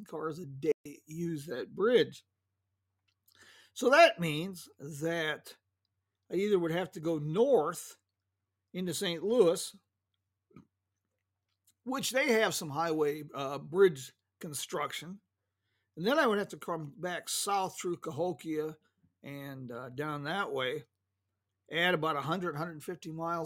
cars a day use that bridge. So that means that I either would have to go north into St. Louis, which they have some highway uh, bridge construction. And then I would have to come back south through Cahokia and uh, down that way, add about 100, 150 miles